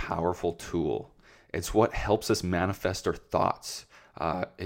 powerful tool. It's what helps us manifest our thoughts. Uh, it